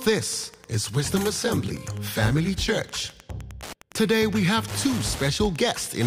This is Wisdom Assembly Family Church. Today we have two special guests in